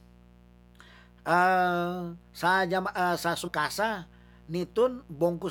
sa sumekasa nitun bongkus